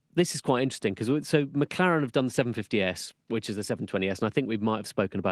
this is quite interesting because so McLaren have done the 750S, which is the 720S, and I think we might have spoken about